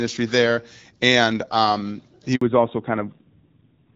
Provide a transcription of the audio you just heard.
ministry there, and um, he was also kind of